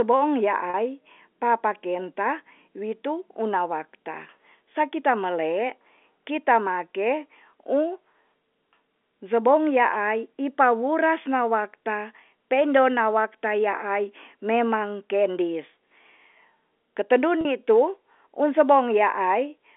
Seboong yaai papa kenta witu una wakta saki ta mele kita make ung sebong yaai ipa wuras na wakta peindo na wakta yaai memang kendis ketedu nitu un sebong yaai